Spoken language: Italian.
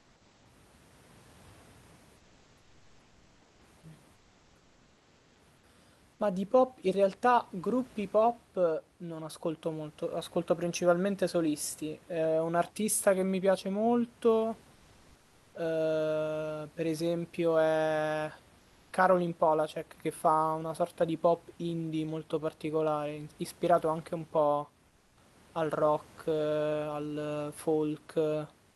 Ma di pop, in realtà gruppi pop eh, non ascolto molto, ascolto principalmente solisti. Eh, un artista che mi piace molto, eh, per esempio, è Caroline Polacek, che fa una sorta di pop indie molto particolare, in- ispirato anche un po' al rock, eh, al folk,